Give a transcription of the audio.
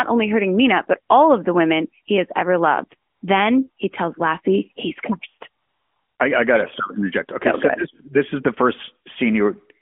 not only hurting Mina but all of the women he has ever loved. Then he tells Lassie he's cursed. I, I gotta stop interject. Okay, so, so this, this is the first scene you were